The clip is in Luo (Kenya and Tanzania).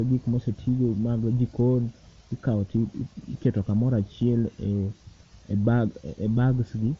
gik mosetigo mag jikon ikao tiketo kamora chiel e bag e bags gi,